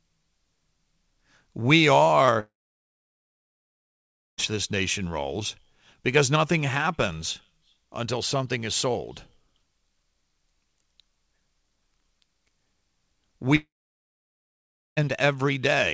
We are which this nation rolls because nothing happens until something is sold. We and every day